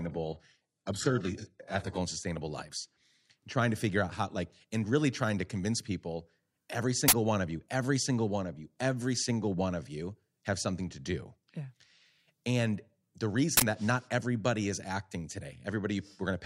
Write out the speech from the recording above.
sustainable, absurdly ethical and sustainable lives. Trying to figure out how, like, and really trying to convince people every single one of you, every single one of you, every single one of you have something to do. Yeah. And the reason that not everybody is acting today, everybody we're going to